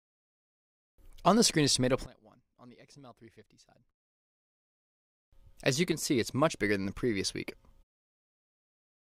On the screen is Tomato Plant 1 on the XML350 side. As you can see, it's much bigger than the previous week.